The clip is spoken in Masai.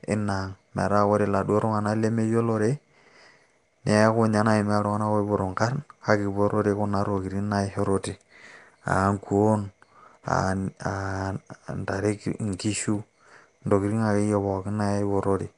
inang metaa ore iladuo tung'anak lemeyiolore neeku ninye naaji meeta iltung'anak oipoto inkarrn kake ipotore kuna tokitin naishorote aa nkuon aa ntare aa nkishu intokitin akeyie pookin naipotore